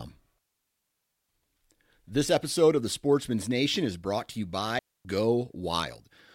This episode of the Sportsman's Nation is brought to you by Go Wild.